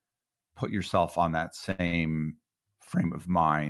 put yourself on that same frame of mind.